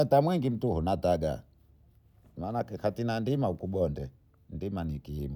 mwingi mtuhu nataga maana katinandima ukubonge